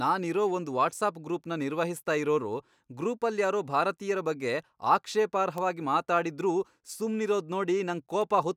ನಾನಿರೋ ಒಂದ್ ವಾಟ್ಸಾಪ್ ಗ್ರೂಪ್ನ ನಿರ್ವಹಿಸ್ತಾ ಇರೋರು ಗ್ರೂಪಲ್ಯಾರೋ ಭಾರತೀಯ್ರ ಬಗ್ಗೆ ಆಕ್ಷೇಪಾರ್ಹವಾಗ್ ಮಾತಾಡಿದ್ರೂ ಸುಮ್ನಿರೋದ್ನೋಡಿ ನಂಗ್ ಕೋಪ